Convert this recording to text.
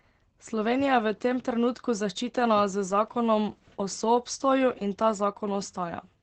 Slovenija je v tem trenutku zaščitena z zakonom o soobstoju in ta zakon ostaja.